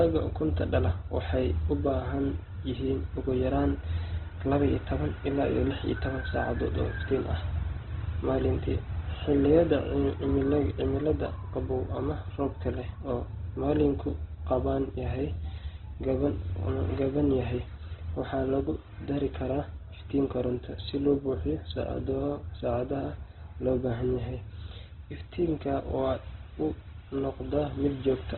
ukunta dhala waxay u baahan yihiin ugu yaraan toban iyo labo ilaa lix iyo toban saacadood oo iftiin ah maalintii. Xilliyada cimilada qaboow ama roobka leh oo maalinku gaaban yahay, waxaa lagu dari karaa iftiin koronto si loo buuxiyo saacadaha loo baahan yahay. Iftiinka waa in uu noqdaa mid joogto